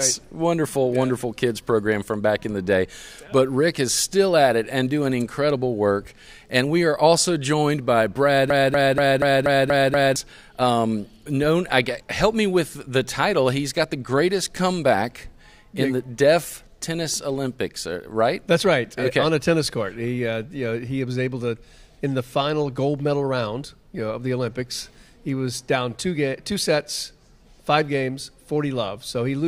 wonderful, yeah. wonderful kids program from back in the day. Yeah. But Rick is still at it and doing incredible work. And we are also joined by Brad um, known. I help me with the title. He's got the greatest comeback in the deaf tennis Olympics, uh, right? That's right. Uh, okay. On a tennis court, he uh, you know, he was able to in the final gold medal round you know, of the Olympics. He was down two ga- two sets, five games, forty love. So he